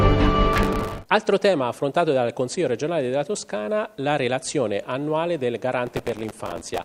Altro tema affrontato dal Consiglio regionale della Toscana, la relazione annuale del Garante per l'infanzia.